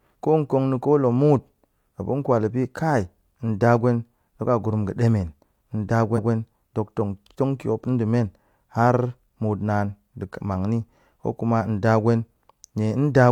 ko kong na̱ ko la muut muop tong kwal kai nda gwen dok a gurum ga̱ demen nda gwen dok tong tong tiop nɗemen har muut naan ɗe mang ni, ko kuma nda gwen nie nda